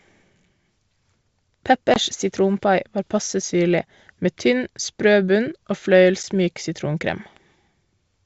Peppers sitronpai var passe syrlig, med tynn, sprø bunn og fløyelsmyk sitronkrem.